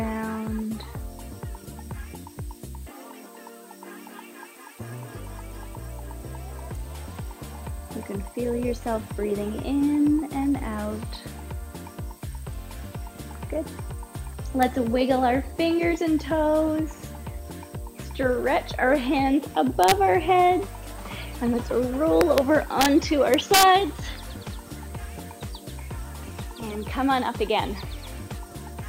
ground. You can feel yourself breathing in and out. Good. Let's wiggle our fingers and toes. Stretch our hands above our heads. And let's roll over onto our sides. And come on up again.